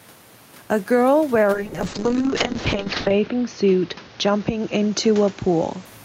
A girl wearing a blue and pink bathing suit jumping into a pool.